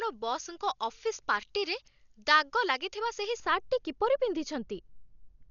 ବସ୍‌ଙ୍କ office ପାର୍ଟିରେ ଦାଗ ଲାଗିଥିବା ସେହି ସାର୍ଟଟି କିପରି ପିନ୍ଧିଛନ୍ତି!